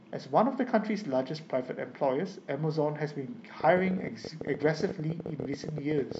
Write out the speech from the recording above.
as one of the country's largest private employers Amazon has been hiring aggressively in recent years